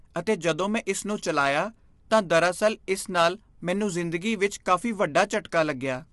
ਅਤੇ ਜਦੋਂ ਮੈਂ ਇਸ ਨੂੰ ਚਲਾਇਆ ਤਾਂ ਦਰਅਸਲ ਇਸ ਨਾਲ ਮੈਨੂੰ ਜਿੰਦਗੀ ਵਿਚ ਕਾਫ਼ੀ ਵੱਡਾ ਝਟਕਾ ਲੱਗਿਆ।